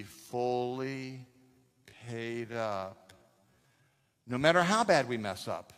fully paid up, no matter how bad we mess up.